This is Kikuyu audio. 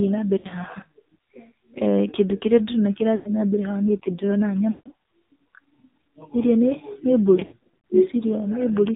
na mbere haha? eeh kĩndũ kĩrĩa ndĩrona kĩrathiĩ nambere haha nĩatĩ ndĩrona nyamũ, iria nĩ, nĩ mbũri? ngwĩciria nĩ mbũri